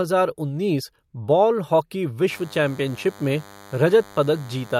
हजार उन्नीस ball hockey विश्व चैम्पियनशिप में रजत पदक जीता